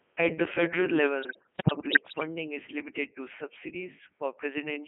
At the federal level, public funding is limited to subsidies for presidential